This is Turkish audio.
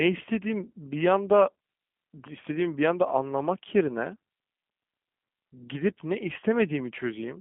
ne istediğim bir yanda istediğimi bir yanda anlamak yerine gidip ne istemediğimi çözeyim.